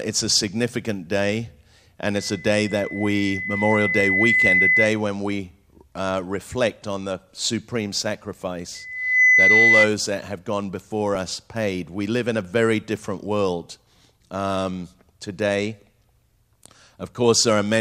it's a significant day, and it's a day that we, Memorial Day weekend, a day when we uh, reflect on the supreme sacrifice that all those that have gone before us paid. We live in a very different world um, today. Of course, there are